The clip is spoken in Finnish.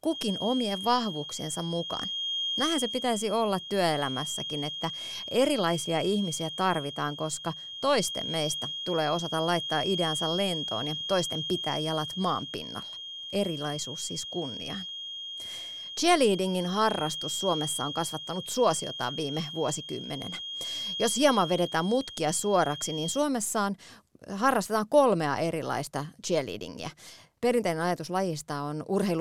kukin omien vahvuuksiensa mukaan. Nähän se pitäisi olla työelämässäkin, että erilaisia ihmisiä tarvitaan, koska toisten meistä tulee osata laittaa ideansa lentoon ja toisten pitää jalat maan pinnalla. Erilaisuus siis kunniaan. Cheerleadingin harrastus Suomessa on kasvattanut suosiotaan viime vuosikymmenenä. Jos hieman vedetään mutkia suoraksi, niin Suomessa on harrastetaan kolmea erilaista cheerleadingia. Perinteinen ajatus lajista on